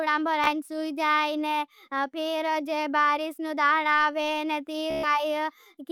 खुणां भराइन सूजाईने। फिर जे बारिषनों दाहडावे ती काई